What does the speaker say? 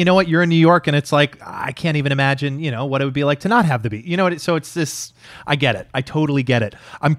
you know what? You're in New York, and it's like I can't even imagine, you know, what it would be like to not have the beat. You know what? It, so it's this. I get it. I totally get it. I'm